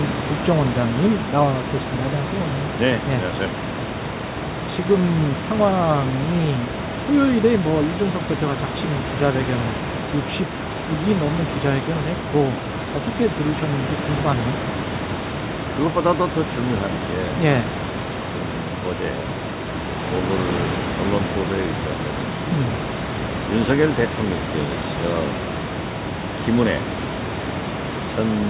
전 국정원장님 나와 계십니다. 안녕하세요, 원장님. 네, 예. 네. 안녕하세요. 지금 상황이 토요일에 뭐 이준석 대표가 작심 기자회견을 60분이 넘는 기자회견을 했고 어떻게 들으셨는지 궁금하네요. 그것보다도 더 중요한 게 네. 지금 어제 오늘 언론 보도에 의하면은 음. 윤석열 대통령께서 어, 김은혜 전